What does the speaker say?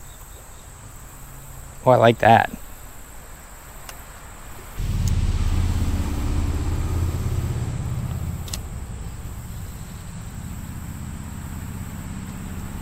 Oh, I like that.